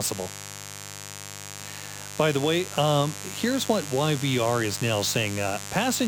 possible. By the way, um, here's what YVR is now saying uh, passengers